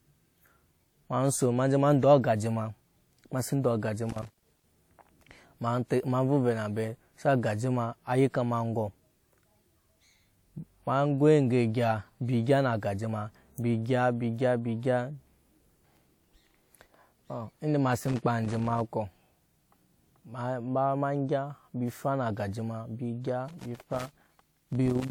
ma sun ma je dɔɔ agaje ma masi dɔɔ agaje ma ovuve na se agaje ma ayika ma aŋgom ma sun maje goi egya mbi gya na agaje mbi gya mbi gya mbi gya ende ema si kpaa enje maa ekɔ ma gya embi efwa na agaje ma